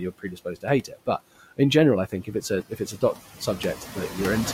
you're predisposed to hate it. But in general, I think if it's a if it's a doc subject that you're into,